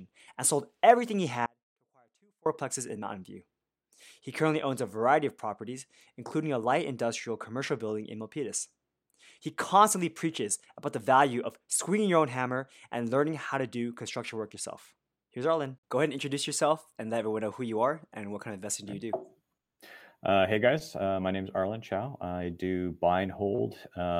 and sold everything he had fourplexes in Mountain View. He currently owns a variety of properties, including a light industrial commercial building in Milpitas. He constantly preaches about the value of swinging your own hammer and learning how to do construction work yourself. Here's Arlen. Go ahead and introduce yourself and let everyone know who you are and what kind of investing do you do. Uh, hey guys, uh, my name is Arlen Chow. I do buy and hold uh,